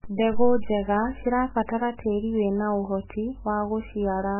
mbegũ njega cirabatara tĩĩri wina uhoti wa guciara